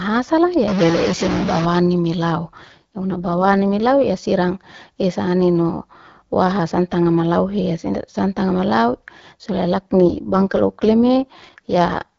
maha sala ebele esen bwani melau. Huna bawani melau ya serang esan anino waha santang malauhe. santang malau suda lakni bangkala ukleme ya